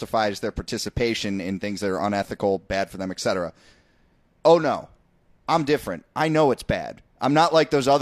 justifies their participation in things that are unethical, bad for them, etc. Oh no, I'm different. I know it's bad. I'm not like those other